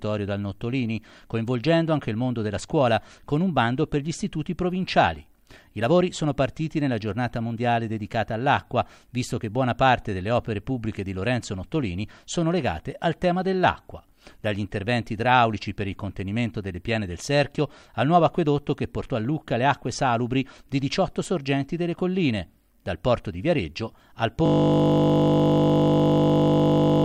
dal Nottolini, coinvolgendo anche il mondo della scuola, con un bando per gli istituti provinciali. I lavori sono partiti nella giornata mondiale dedicata all'acqua, visto che buona parte delle opere pubbliche di Lorenzo Nottolini sono legate al tema dell'acqua dagli interventi idraulici per il contenimento delle piene del Serchio al nuovo acquedotto che portò a Lucca le acque salubri di 18 sorgenti delle colline dal porto di Viareggio al ponte